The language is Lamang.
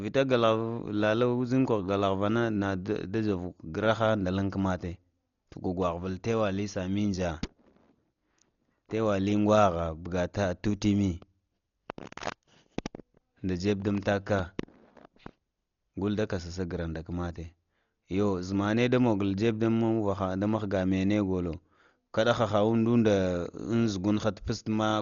vita glahva uzhinka glahvana na nda da javu graha nda lan kamathan ta gwahvul tawa lan samunja, tawalan ngwaha, pugata tutimi nda jebun mtaka gul nda kasahva gra nde kinate, yo zmane da mogo jebun uvaha me ne gothlo kdla aha ududa uazu gan ha ta pus magwa